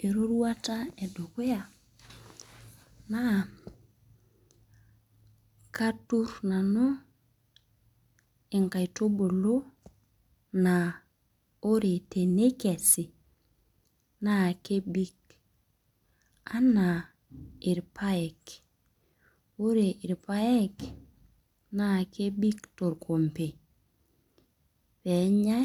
eroruata e dukuya naa katur nanu inkaitubuklu naa ore teneikesi naa kebik, anaa ilpaek, naa kebik tolkombe, naa kebik